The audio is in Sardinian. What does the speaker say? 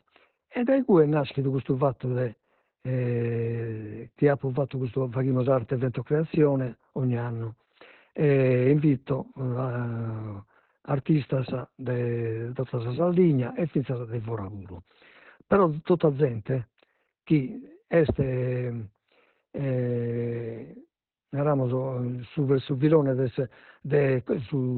e dai igue est naschidu custu fattu de chi apo fattu custu, faghimus arte evento creazione ogni annu, e invito artistas de tota sa Sardigna e finzas de fora puru. Però tota zente chi est naramos supra 'e su filone de de